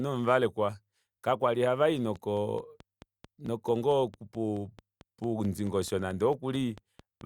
nomuvalekwa kakwali havayi poundingosho nande okuli